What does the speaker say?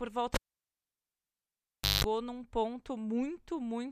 por volta chegou num ponto muito, muito